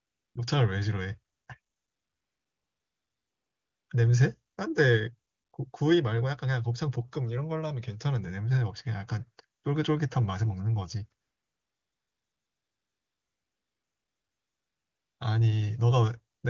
곱창을 왜 싫어해? 냄새? 근데 구, 구이 말고 약간 그냥 곱창 볶음 이런 걸로 하면 괜찮은데 냄새 없이 그냥 약간 쫄깃쫄깃한 맛에 먹는 거지. 아니, 너가 왜-